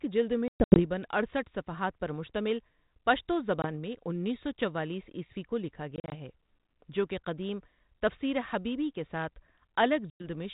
جلد میں تقریباً اڑسٹھ صفحات پرمشتمل پشتو زبان میں انیس سو چوالیس عیسوی کو لکھا گیا ہے جو کہ قدیم تفسیر حبیبی کے ساتھ الگ میں